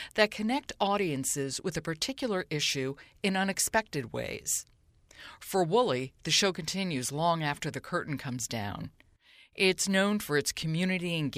that connect audiences with a particular issue in unexpected ways. For Woolly, the show continues long after the curtain comes down. It's known for its community